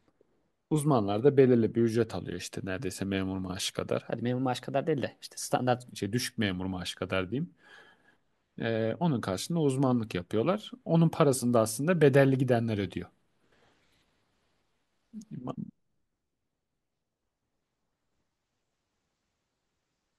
Uzmanlar da belirli bir ücret alıyor işte neredeyse memur maaşı kadar. Hadi memur maaşı kadar değil de işte standart şey düşük memur maaşı kadar diyeyim. Ee, onun karşılığında uzmanlık yapıyorlar. Onun parasını da aslında bedelli gidenler ödüyor.